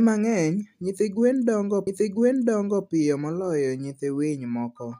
mang'eny, nyithi gwen dongo piyo moloyo nyith winy moko.